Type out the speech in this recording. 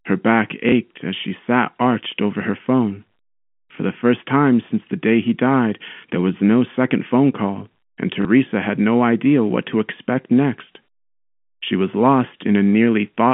Her back ached as she sat arched over her phone. For the first time since the day he died, there was no second phone call, and Theresa had no idea what to expect next. She was lost in a nearly thoughtless